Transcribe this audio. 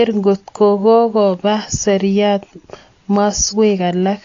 ngotkogogopa seriat masweg alak